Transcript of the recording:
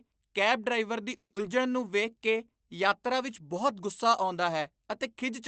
cab driver ਦੀ ਉਲਝਣ ਨੂੰ ਵੇਖ ਕੇ ਯਾਤਰਾ ਵਿੱਚ ਬਹੁਤ ਗੁੱਸਾ ਆਉਂਦਾ ਹੈ ਅਤੇ ਖਿਝ